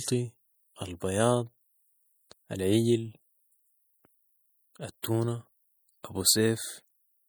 ، البياض ، العجل ، التونة ، ابوسيف